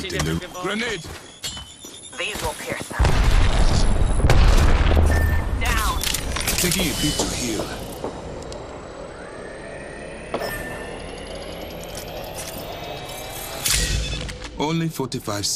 in the grenade. These will pierce them. Down. Taking a bit to heal. Only 45